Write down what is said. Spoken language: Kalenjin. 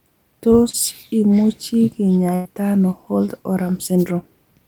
Tos imuchi kinyaita ano holt oram syndrome